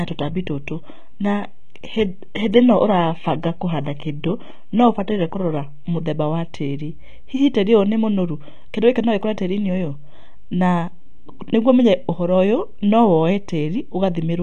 tũtambi tũtũ. Na hĩndĩ ĩno ũrabanga kũhanda kĩndũ, no ũbataire kũrora mũthemba wa tĩri. Hihi tĩri ũyũ nĩ mũnoru? Kĩndũ gĩkĩ no gĩkũre tĩri-inĩ ũyũ? Na nĩguo ũmenye ũhoro ũyũ, no woye tĩri, ũgathimĩrwo